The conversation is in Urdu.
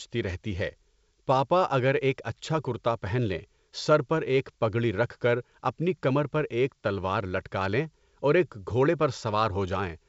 سوچتی رہتی ہے، پاپا اگر ایک اچھا کرتا پہن لیں، سر پر ایک پگڑی رکھ کر اپنی کمر پر ایک تلوار لٹکا لیں اور ایک گھوڑے پر سوار ہو جائیں،